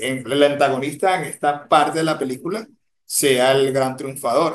en- el antagonista en esta parte de la película sea el gran triunfador